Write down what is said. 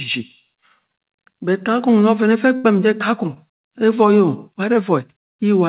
ejiji bet kakong oven efe ekpem je kakong evoi o ware evoi ye